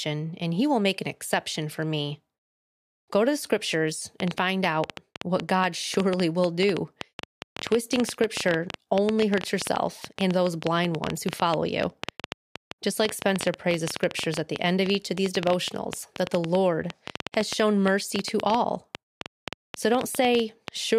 and he will make an exception for me. Go to the scriptures and find out what God surely will do. Twisting scripture only hurts yourself and those blind ones who follow you. Just like Spencer prays the scriptures at the end of each of these devotionals, that the Lord has shown mercy to all. So don't say, Surely